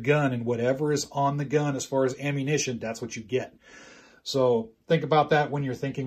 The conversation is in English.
gun, and whatever is on the gun as far as ammunition, that's what you get. So think about that when you're thinking